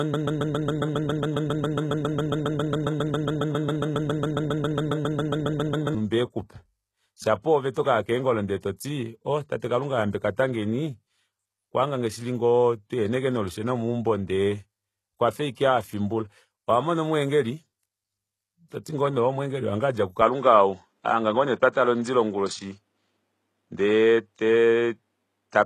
omunhu numba ekupa shapo oove tokaya keengolo ndee toti ohoo tata kalunga yambeka tangeni okwahangane shili ngoo tuhena nolusheno nomeumbo ndee okwafa ashike afimbula owamona omweengeli toti ngoo nee ou omweengeli adja kukalunga ahanga ngoo nee twatala omundilo onguloshi ndee ta